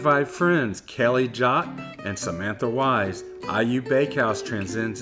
by friends Kelly Jacques and Samantha Weiss, Ayu Bakehouse transcends